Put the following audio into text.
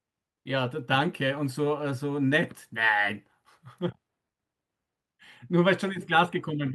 Ja, d- danke. Und so, also nett. Nein. Nur weil du schon ins Glas gekommen